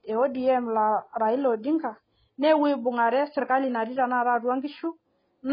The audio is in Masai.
e ODM Raila Odinga, neewuo aibungare serkali natii tanakata atua inkishu,